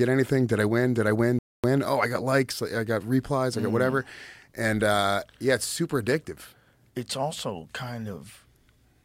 get anything did i win did i win win oh i got likes i got replies i got mm. whatever and uh, yeah it's super addictive it's also kind of